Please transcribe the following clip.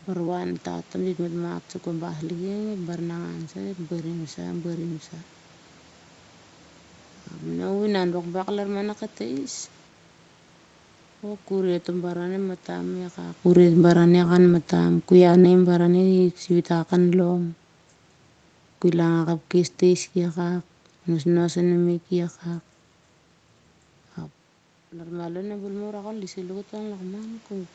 Bar wan tat pasi dit matmat kabas liki ap ep baranagan sah on ep barim sah, barim sah. na uh inan bakbak lar na katais. oh kuh re toh baran ep matam ki akak. kuh re toh baran i akak han matam. kuh ian ning ep baran i nana min han lom, kuh kilang ep kes tias ki akak, nosnos numi ki akak. ap lar malo nah bel urak ol his salo katong lakman kuh kes